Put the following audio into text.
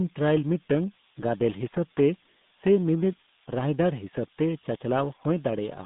trial ᱢᱤᱫᱴᱟᱝ ᱜᱟᱫᱮᱹᱞ ᱦᱤᱥᱟᱹᱵᱽᱛᱮ ᱥᱮ ᱢᱤᱢᱤᱫ ᱨᱟᱭᱰᱟᱨ ᱦᱤᱥᱟᱹᱵᱽᱛᱮ ᱪᱟᱪᱞᱟᱣ ᱦᱳᱭ ᱫᱟᱲᱮᱹᱭᱟᱜᱼᱟ